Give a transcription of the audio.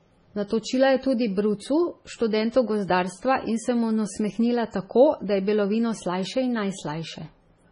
Natočila je tudi brucu, študentu gozdarstva, in se mu nasmehnila tako, da je bilo vino slajše in najslajše.